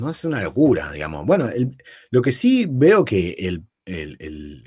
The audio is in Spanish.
no es una locura, digamos. Bueno, lo que sí veo que el,